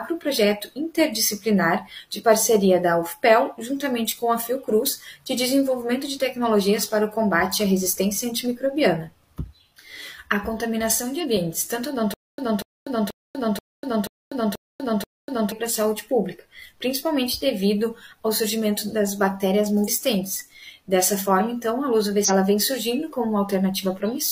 macroprojeto interdisciplinar de parceria da UFPEL juntamente com a Fiocruz de desenvolvimento de tecnologias para o combate à resistência antimicrobiana. A contaminação de ambientes, tanto odontológicos para a saúde pública, principalmente devido ao surgimento das bactérias multiresistentes. Dessa forma, então, a luz UVC ela vem surgindo como uma alternativa promissora